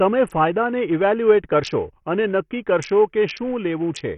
તમે ફાયદાને ઇવેલ્યુએટ કરશો અને નક્કી કરશો કે શું લેવું છે.